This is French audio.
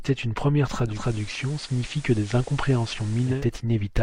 une première traduction signifie que des incompréhensions mineures étaient inévitables.